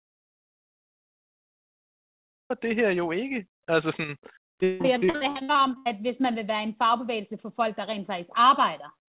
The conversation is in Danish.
og det her jo ikke. Altså sådan, det er altså, jo, jeg det... tror, det handler om, at hvis man vil være en fagbevægelse for folk, der rent faktisk arbejder,